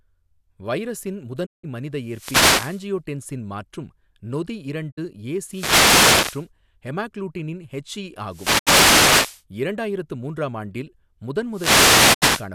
வைரஸின் முதன்மை மனித ஏற்பி ஆஞ்சியோடென்சின் மாற்றும் நொதி இரண்டு ஏசிஈ டூ மற்றும் ஹெமாக்ளூடினின் ஹெச்இ ஆகும், இது இரண்டாயிரத்து மூன்றாம் ஆண்டில் முதன்முதலில் அடையாளம்